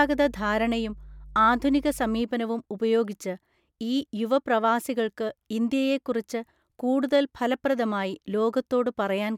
ധാരണയും ആധുനിക സമീപനവും ഉപയോഗിച്ച്, ഈ യുവപ്രവാസികൾക്ക് ഇന്ത്യയെക്കുറിച്ചു കൂടുതൽ ഫലപ്രദമായി ലോകത്തോടു പറയാൻ